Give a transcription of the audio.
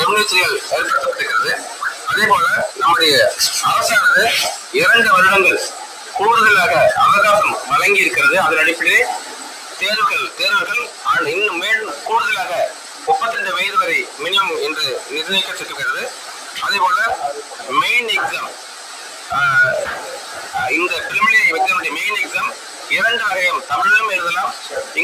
revenue துறையால் ஏற்படுத்தப்பட்டிருக்கிறது அதே போல நம்முடைய அரசானது இரண்டு வருடங்கள் கூடுதலாக அவகாசம் வழங்கி இருக்கிறது அதன் அடிப்படையிலே தேர்வுகள் தேர்வுகள் இன்னும் மேல் கூடுதலாக முப்பத்தி ரெண்டு வயது வரை மினிமம் என்று நிர்ணயிக்கப்பட்டிருக்கிறது அதே போல மெயின் எக்ஸாம் இந்த பிரிமினரி எக்ஸாமுடைய மெயின் எக்ஸாம் இரண்டு வகையும் தமிழிலும் எழுதலாம்